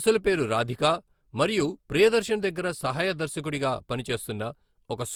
అసలు పేరు రాధికా మరియు ప్రియదర్శన్ దగ్గర సహాయ దర్శకుడుగా పని చేస్తున్న ఒక